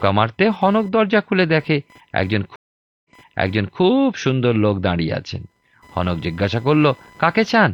মারতে হনক দরজা খুলে দেখে একজন খুব সুন্দর লোক দাঁড়িয়ে আছেন হনক জিজ্ঞাসা করল কাকে চান